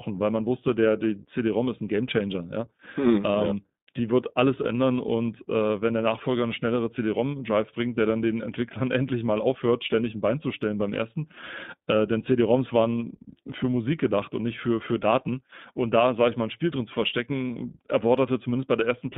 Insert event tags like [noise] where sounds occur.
weil man wusste, der, der CD-ROM ist ein Gamechanger. Ja? Mhm, ähm, ja die wird alles ändern und äh, wenn der Nachfolger eine schnellere CD-ROM-Drive bringt, der dann den Entwicklern [laughs] endlich mal aufhört, ständig ein Bein zu stellen beim ersten, äh, denn CD-ROMs waren für Musik gedacht und nicht für, für Daten und da, sage ich mal, ein Spiel drin zu verstecken, erforderte zumindest bei der ersten